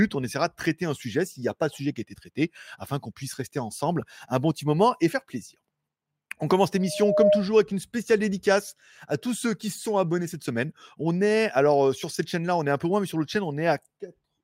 on essaiera de traiter un sujet s'il n'y a pas de sujet qui a été traité, afin qu'on puisse rester ensemble un bon petit moment et faire plaisir. On commence l'émission, comme toujours, avec une spéciale dédicace à tous ceux qui se sont abonnés cette semaine. On est, alors, sur cette chaîne-là, on est un peu moins, mais sur l'autre chaîne, on est à